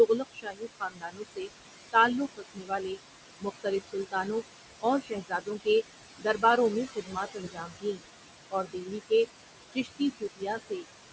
تغلق شاہی خاندانوں سے تعلق رکھنے والے مختلف سلطانوں اور شہزادوں کے درباروں میں خدمات انجام دیں، اور دہلی کے چشتی صوفیاء سے